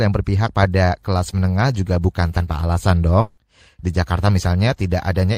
yang berpihak pada kelas menengah juga bukan tanpa alasan dong. Di Jakarta misalnya tidak adanya